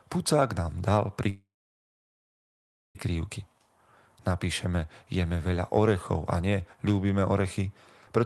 pucák nám dal prikrývky. Napíšeme, jeme veľa orechov a nie, ľúbime orechy,